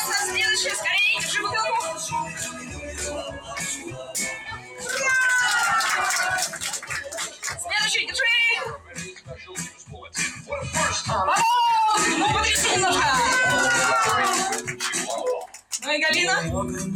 I walk in the